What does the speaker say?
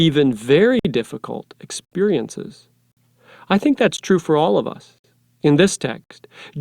even very difficult, experiences. I think that's true for all of us. In this text,